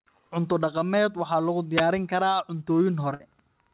Cunto dhaqameed waxaa lagu diyaarin karaa cuntooyin hore.